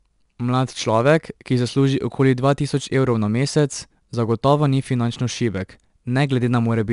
Mlad človek, ki zasluži okoli dva tisoč evrov na mesec, zagotovo ni finančno šibek, ne glede na